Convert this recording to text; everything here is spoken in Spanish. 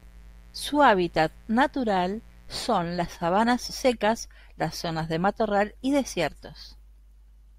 Su hábitat natural son las sabanas secas, las zonas de matorral y desiertos.